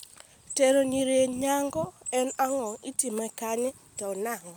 Tero nyiri nyango en ang'o, itime kanye to nang'o?